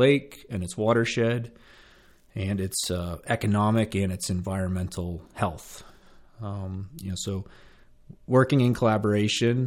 Lake and its watershed and its uh, economic and its environmental health. Um, you know, so working in collaboration,